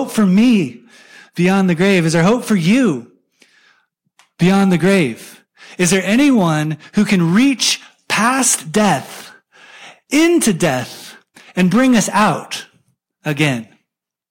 for me beyond the grave? Is there hope for you beyond the grave? Is there anyone who can reach past death into death and bring us out again.